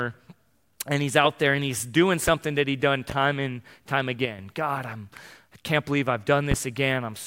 and he's out there and he's doing something that he done time and time again god i'm i can't believe i've done this again i'm